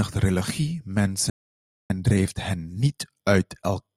religie mensen en drijft hen niet uit